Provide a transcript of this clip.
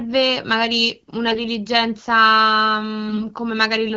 serve magari una diligenza mm, come magari lo